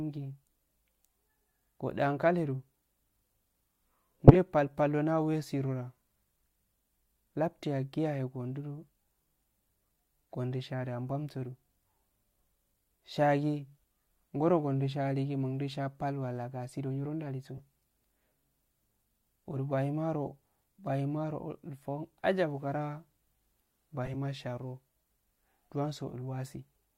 odu ankal he aro nduwe, pal pal na awesiro laptu wadi ya eh gondu do gondu shadagi bam shagi ngoro sandu sha aligi mundu sha pal walla gasi do niro ndaliso uru bahimaro ulfo un a jabu ngra sharro iwaji